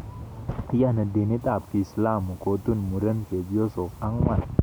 Iyani dinit ab kiislamu Kotun muren chebyosok angwan